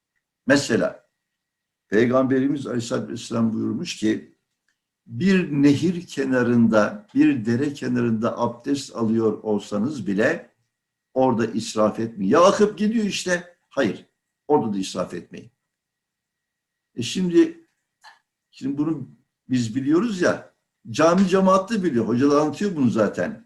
Mesela Peygamberimiz Aleyhisselatü Vesselam buyurmuş ki bir nehir kenarında, bir dere kenarında abdest alıyor olsanız bile orada israf etmeyin. Ya akıp gidiyor işte. Hayır. Orada da israf etmeyin. E şimdi şimdi bunu biz biliyoruz ya cami cemaatli biliyor. hocalar anlatıyor bunu zaten.